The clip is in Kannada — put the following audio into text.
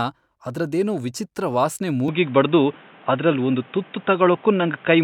ಅದ್ರದ್ದೇನೋ ವಿಚಿತ್ರ ವಾಸ್ನೆ ಮೂಗಿಗ್ ಬಡ್ದು ಅದ್ರಲ್ಲ್ ಒಂದ್ ತುತ್ತು ತಗೊಳಕ್ಕೂ ನಂಗ್ ಕೈ